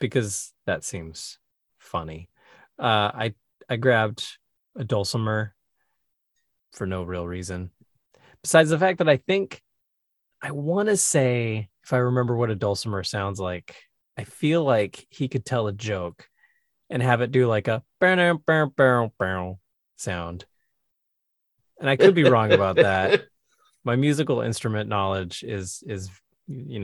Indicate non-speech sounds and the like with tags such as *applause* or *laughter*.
because that seems funny. Uh, I I grabbed a dulcimer for no real reason, besides the fact that I think I want to say, if I remember what a dulcimer sounds like, I feel like he could tell a joke and have it do like a sound. And I could be wrong about that. *laughs* My musical instrument knowledge is is you